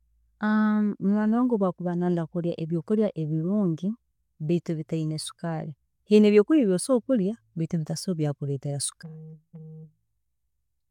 Munywaani wange obu akuba nayenda kurya ebyokurya ebirungi baitu ebitaine sukaari,